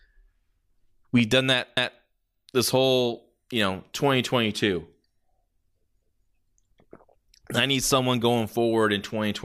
we've done that this whole you know 2022 I need someone going forward in